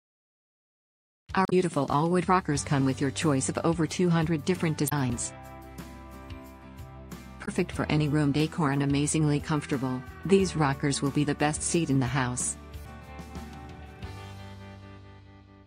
Our beautiful all-wood rockers come with your choice of over 200 different designs. Perfect for any room decor and amazingly comfortable, these rockers will be the best seat in the house.